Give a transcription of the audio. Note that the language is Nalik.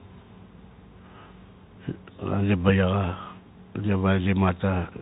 a ran di baiyaxa nandia di mat ya